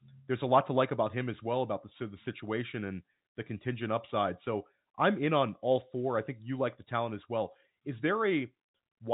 there's a lot to like about him as well about the the situation and the contingent upside. So I'm in on all four. I think you like the talent as well. Is there a